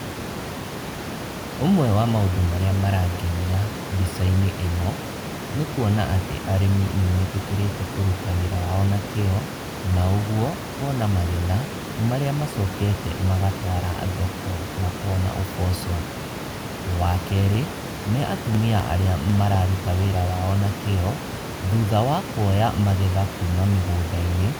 Ũmwe wa maũndũ marĩa marangenia mbica-inĩ ĩno, nĩ kuona atĩ arĩmi nĩmetĩkĩrĩte kũruta wĩra wao na kĩo, na ũguo kuona magetha marĩa macokete magatwara thoko na kuona ũboco. Wa kerĩ, nĩ atumia arĩa mararuta wĩra wao na kĩo, thutha wa kuoya magetha kuma mĩgũnda-inĩ